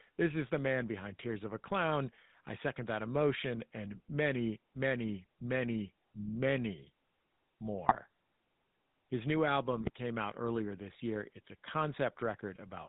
This is the man behind Tears of a Clown. I second that emotion and many, many, many, many more. His new album came out earlier this year. It's a concept record about